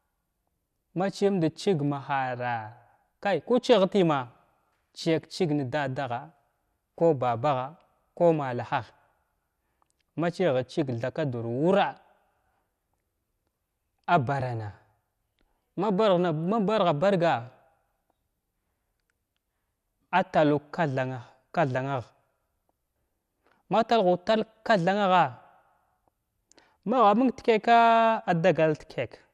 Machiyam ndit ching mahara kay ku chighatay may chiyak chig na dadaha ku babaha ku malahah ma chighət ching thakadur wura a barana’a ma barghən ma barghabarga atatuu ka thang kathangha ma talghu talg ka kathanghaha ma gha mang da ckaka’a adagal cka chak